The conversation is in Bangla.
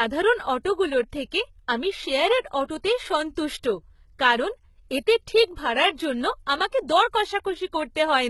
সাধারণ অটোগুলোর থেকে, আমি শেয়ারের অটোতেই সন্তুষ্ট কারণ এতে ঠিক ভাড়ার জন্য আমাকে দর কষাকষি করতে হয়